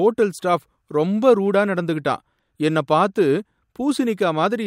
Hotel staff ரொம்ப ரூடா நடந்துக்கிட்டான். என்னப் பாத்து பூசணிக்காய் மாதிரி